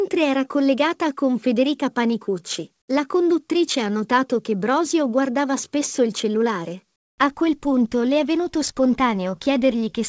era collegata con Federica Panicucci, la conduttrice ha notato che Brosio guardava spesso il cellulare. A quel punto le è venuto spontaneo chiedergli che